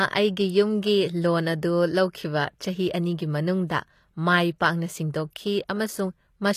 ꯑꯩꯒꯤ ꯌꯨꯝꯒꯤ ꯂꯣꯟ ꯑꯗꯨ ꯂꯧꯈꯤꯕ ꯆꯍꯤ ꯑꯅꯤꯒꯤ ꯃꯅꯨꯡꯗ ꯃꯥꯏ ꯄꯥꯛꯅ ꯁꯤꯡꯗꯣꯛꯈꯤ ꯑꯃꯁꯨꯡ